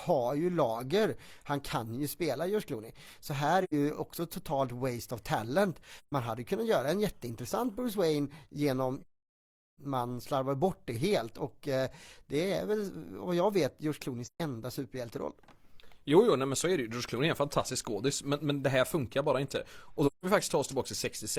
har ju lager. Han kan ju spela George Clooney. Så här är ju också totalt waste of talent. Man hade kunnat göra en jätteintressant Bruce Wayne genom man slarvar bort det helt och eh, det är väl vad jag vet George Clooneys enda superhjälteroll. Jo, jo, nej men så är det ju. George Clooney är en fantastisk skådis, men, men det här funkar bara inte. Och då vi faktiskt ta oss tillbaka till 66